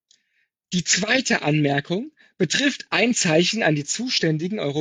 Die zweite Anmerkung betrifft ein Zeichen an die zuständigen